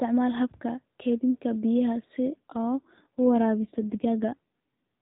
Isticmaal habka kaydinta biyaha si aad u waraabiso digaagga.